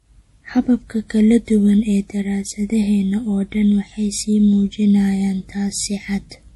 Hababka kala duwan ee daraasadaheena oo dhan waxay sii muujinayaan taas si cad.